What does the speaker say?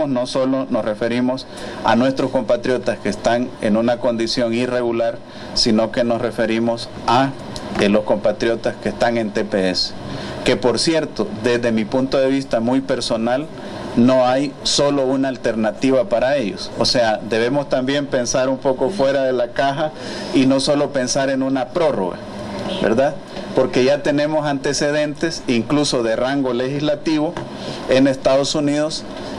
no solo nos referimos a nuestros compatriotas que están en una condición irregular, sino que nos referimos a eh, los compatriotas que están en TPS. Que por cierto, desde mi punto de vista muy personal, no hay solo una alternativa para ellos. O sea, debemos también pensar un poco fuera de la caja y no solo pensar en una prórroga, ¿verdad? Porque ya tenemos antecedentes, incluso de rango legislativo, en Estados Unidos